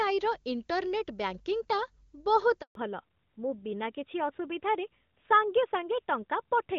ର ଇଣ୍ଟରନେଟ୍ ବ୍ୟାଙ୍କିଂଟା ବହୁତ ଭଲ । ମୁଁ ବିନା କିଛି ଅସୁବିଧାରେ ସାଙ୍ଗେ ସାଙ୍ଗେ ଟଙ୍କା